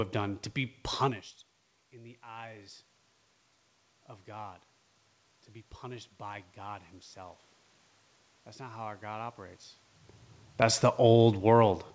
have done, to be punished in the eyes of God, to be punished by God Himself. That's not how our God operates. That's the old world.